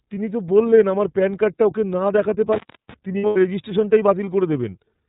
তিনি তো বললেন আমার প্যান কার্ডটা ওঁকে না দেখাতে তিনি আমার রেজিস্ট্রেশনটাই বাতিল করে দেবেন।